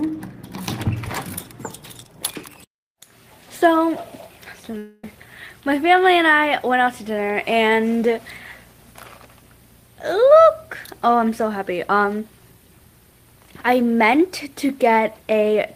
so let's turn way my family and i went out to dinner and look oh i'm so happy um i meant to get a